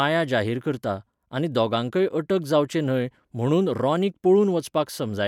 माया जाहीर करता, आनी दोगांकय अटक जावचें न्हय म्हणून रॉनीक पळून वचपाक समजायता.